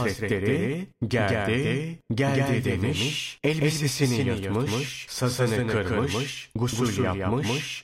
Hazretleri geldi, geldi demiş, elbisesini yırtmış, sazını kırmış, gusül yapmış,